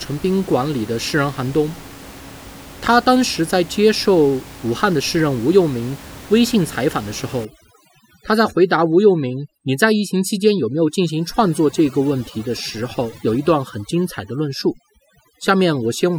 城宾馆里的诗人韩冬，他当时在接受武汉的诗人吴又明。微信采访的时候，他在回答吴又明：“你在疫情期间有没有进行创作？”这个问题的时候，有一段很精彩的论述。下面我先